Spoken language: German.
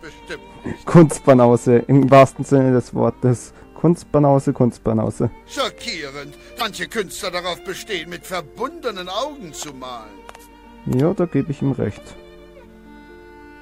bestimmt Kunstbanause, im wahrsten Sinne des Wortes. Kunstbanause, Kunstbanause. Schockierend, manche Künstler darauf bestehen, mit verbundenen Augen zu malen. Ja, da gebe ich ihm recht.